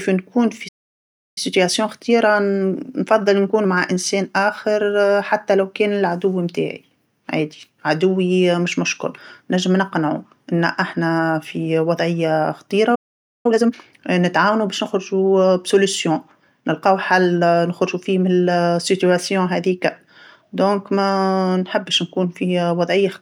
نكون في حالة خطيره ن- نفضل نكون مع إنسان آخر حتى لو كان العدو متاعي، عادي، عدوي مش مشكل، نجم نقنعو ان أحنا في وضعيه خطيره ولازم نتعاونو باش نخرجو بحل، نلقاو حل نخرجو فيه من الحالة هاذيكا، إذن ما نحبش نكون في وضعيه